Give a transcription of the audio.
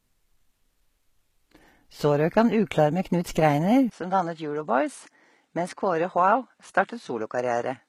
Så røk han uklar med Knut Schreiner, som dannet Euroboys, mens Kåre Joao startet solokarriere.